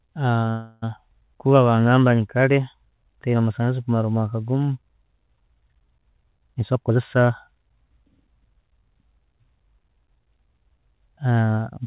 Kuba bangamba nikare ntaina amasanjaraze kumara mwaka gumu, ninsobora kukozesa,